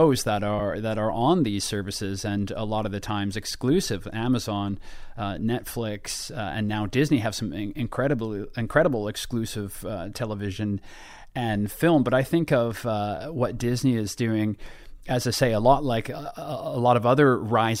that are that are on these services and a lot of the times exclusive Amazon, uh, Netflix, uh, and now Disney have some in- incredible incredible exclusive uh, television and film. But I think of uh, what Disney is doing as I say, a lot like a, uh, uh, a, lot of other rising